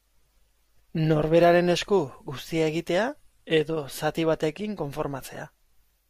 Norberaren esku guztia egitea, edo zati batekin konformatzea.